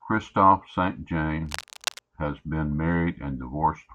Kristoff Saint John has been married and divorced